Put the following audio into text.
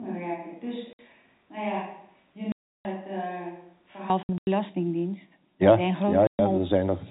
samenwerken. Dus, nou ja, je noemt het eh, verhaal van de Belastingdienst. Ja, ja, ja, er zijn nog.